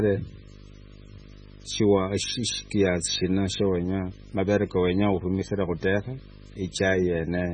kiasi shina shiwenya kurumikira kadeka ichai yeneyo